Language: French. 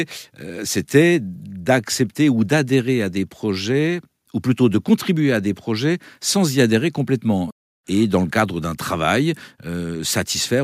euh, c'était d'accepter ou d'adhérer à des projets, ou plutôt de contribuer à des projets sans y adhérer complètement et dans le cadre d'un travail, satisfaire